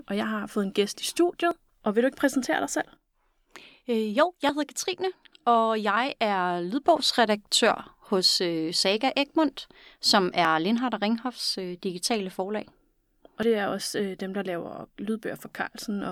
Og jeg har fået en gæst i studiet, og vil du ikke præsentere dig selv? Øh, jo, jeg hedder Katrine, og jeg er lydbogsredaktør hos øh, Saga Egmont, som er Lindhardt og Ringhoffs øh, digitale forlag. Og det er også øh, dem, der laver lydbøger for Carlsen og